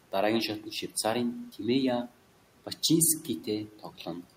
дараагийн шатанд Швейцарын Тимея Бачинскитэй тоглоно.